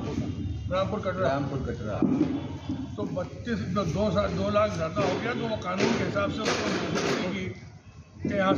रामपुर कटरा रामपुर कटरा तो बत्तीस दो साल दो लाख ज़्यादा हो गया तो वो कानून के हिसाब से उसको मंजूरी कि यहाँ